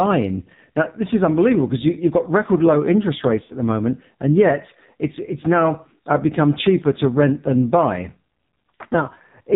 buying. Now, this is unbelievable because you, have got record low interest rates the moment, and yet it's it's now uh, become cheaper to rent than buy. Now,